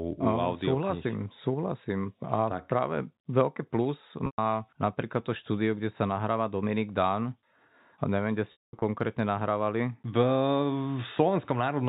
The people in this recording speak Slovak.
u audio. Súhlasím, knihy. súhlasím. A tak. práve veľké plus má napríklad to štúdio, kde sa nahráva Dominik Dan, a neviem, kde ste to konkrétne nahrávali? V, v Slovenskom národnom